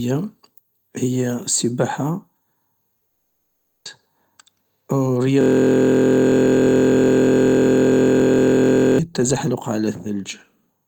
هي السباحة الرياضات التزحلق على الثلج